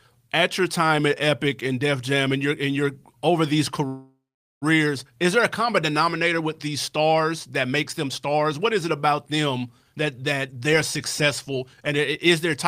At your time at Epic and Def Jam, and your and your over these careers, is there a common denominator with these stars that makes them stars? What is it about them that that they're successful? And is there type